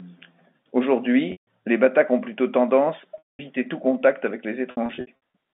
Aujourd'hui, les Batak ont plutôt tendance éviter tout contact avec les étrangers.